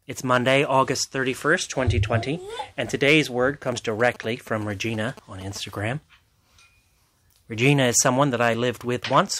It's Monday, August 31st, 2020, and today's word comes directly from Regina on Instagram. Regina is someone that I lived with once